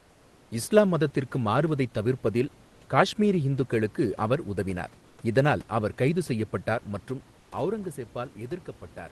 இஸ்லாம் மதத்திற்கு மாறுவதைத் தவிர்ப்பதில் காஷ்மீரி ஹிந்துக்களுக்கு அவர் உதவினார், இதனால் அவர் கைது செய்யப்பட்டார் மற்றும் ஔரங்கஸெப்பால் எதிர்க்கப்பட்டார்.